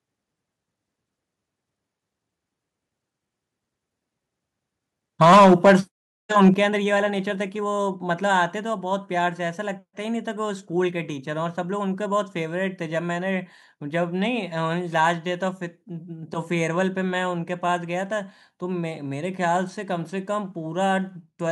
हाँ ऊपर से उनके अंदर ये वाला नेचर था कि वो मतलब आते तो बहुत प्यार से ऐसा लगता ही नहीं था कि वो स्कूल के टीचर और सब लोग उनके बहुत फेवरेट थे जब मैंने जब नहीं लास्ट डे तो फिर- तो फेयरवेल पे मैं उनके पास गया था तो मे, मेरे ख्याल से कम से कम पूरा ट्वेल्थ